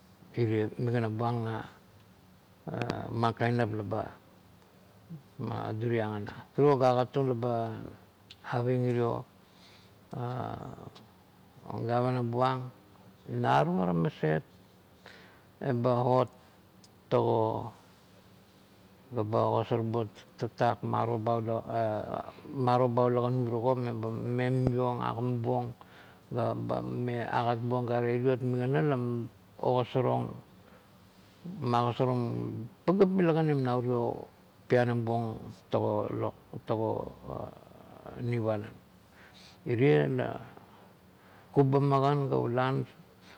irie migama buang na mankind nap laba eliriang ana. Turuo la agattung ia ba aving irio gavana buang narung maset eba ot tago ga ba ogosaibuang tatak maro be ula kanu tago me ba mame imimi uong, ga ogama buang ga gat buang gare, iriot migana la magosarong pagap mila kanim na urio pianam buong tara new ireland. Irie la kabana kan ga